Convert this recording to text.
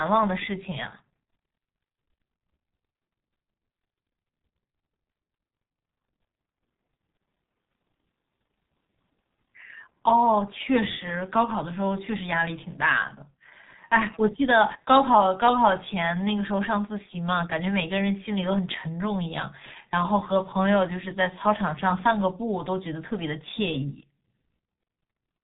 忘的事情呀？哦，确实，高考的时候确实压力挺大的。哎，我记得高考高考前那个时候上自习嘛，感觉每个人心里都很沉重一样，然后和朋友就是在操场上散个步，都觉得特别的惬意。